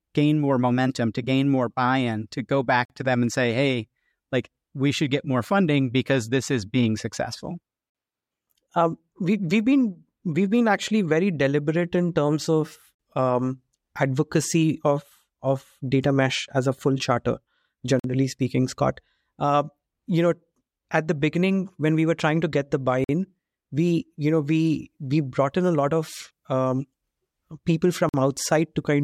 gain more momentum, to gain more buy in, to go back to them and say, hey, like we should get more funding because this is being successful? Um, we, we've been we've been actually very deliberate in terms of um, advocacy of of data mesh as a full charter generally speaking scott uh, you know at the beginning when we were trying to get the buy-in we you know we we brought in a lot of um, people from outside to kind